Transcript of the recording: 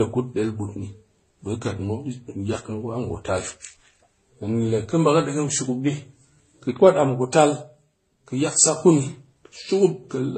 le kuut del buut ni ɓe kɨ kwat am ku tal, kɨ baa ka yak but ni deghem showp ɗɨ kɨ kwat am ku tal ka yak sak kuni shwp ku